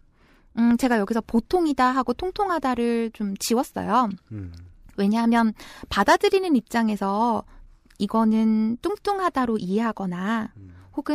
음, 제가 여기서 보통이다 하고 통통하다를 좀 지웠어요. 음. 왜냐하면 받아들이는 입장에서 이거는 뚱뚱하다로 이해하거나 음. 혹은